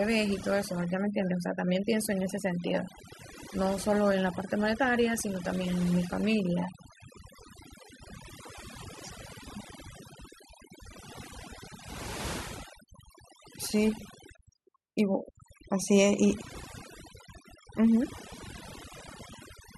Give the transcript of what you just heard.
bebés y todo eso, ¿ya me entiendes? O sea, también pienso en ese sentido, no solo en la parte monetaria, sino también en mi familia. Sí, y vo- así es. Y, ujú.